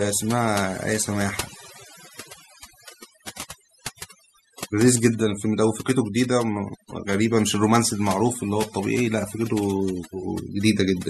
اسمها ايه سماحة لذيذ جدا الفيلم ده وفكرته جديدة م- غريبة مش الرومانسي المعروف اللي هو الطبيعي لا فكرته جديدة جدا